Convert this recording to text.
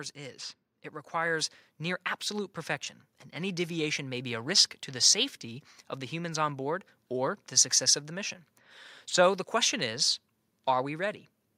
is. It requires near absolute perfection, and any deviation may be a risk to the safety of the humans on board or the success of the mission. So the question is are we ready?